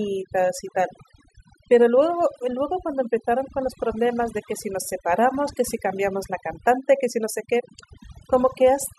bonitas y tal. Pero luego, luego cuando empezaron con los problemas de que si nos separamos, que si cambiamos la cantante, que si no sé qué, como que, has-